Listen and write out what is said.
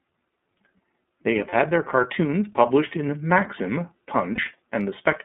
They have had their cartoons published in "Maxim", "Punch", and "The